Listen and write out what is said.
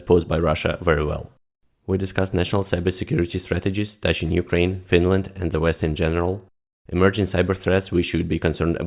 posed by Russia very well. We discuss national cybersecurity strategies touching Ukraine, Finland, and the West in general, emerging cyber threats we should be concerned